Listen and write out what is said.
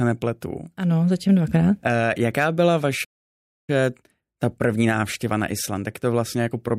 nepletu. Ano, zatím dvakrát. Uh, jaká byla vaše ta první návštěva na Island? Jak to vlastně jako